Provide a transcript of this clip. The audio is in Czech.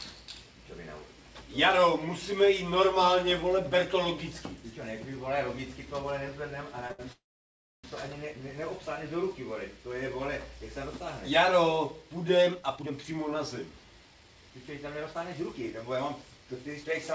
Jaro, musíme jít normálně, vole, bertologicky to nekdy, vole, logicky to, vole, nezvednem a navíc to ani ne, ne, neobsáhne do ruky, vole, to je, vole, jak se dostáhne. Jaro, půjdem a půjdem přímo na zem. Ty teď tam nedostáhneš ruky, nebo já mám, to ty to jak sám